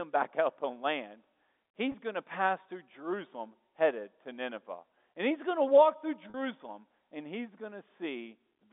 him back up on land, he's going to pass through Jerusalem headed to Nineveh. And he's going to walk through Jerusalem and he's going to see